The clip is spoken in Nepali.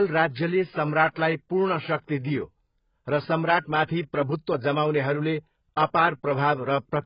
राज्यले सम्राटलाई पूर्ण शक्ति दियो र सम्राटमाथि प्रभुत्व जमाउनेहरूले अपार प्रभाव र